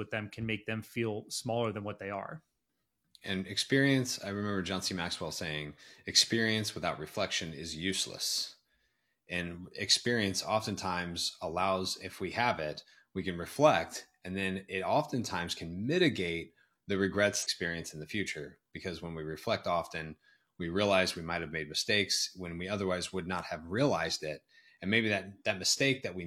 with them can make them feel smaller than what they are. And experience, I remember John C. Maxwell saying, experience without reflection is useless. And experience oftentimes allows, if we have it, we can reflect. And then it oftentimes can mitigate the regrets experience in the future. Because when we reflect often, we realize we might have made mistakes when we otherwise would not have realized it and maybe that that mistake that we